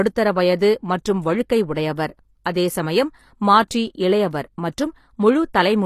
நடுத்தர வயது மற்றும் வழுக்கை உடையவர், அதே சமயம் மார்ட்டி இளையவர் மற்றும் முழு தலை